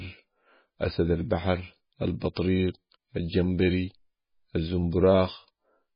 ،اسد البحر، البطريق ،الجمبري ،الزومبراخ